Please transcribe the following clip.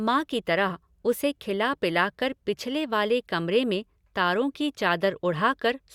माँ की तरह, उसे खिलापिला कर पिछले वाले कमरे में तारों की चादर उढ़ा कर